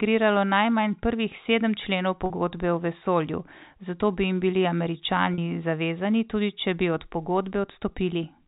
migriralo najmanj prvih sedem členov Pogodbe o vesolju, zato bi jim bili Američani zavezani, tudi če bi od pogodbe odstopili.